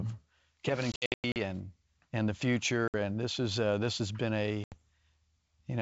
mm-hmm. Kevin and Katie and and the future. And this is uh, this has been a you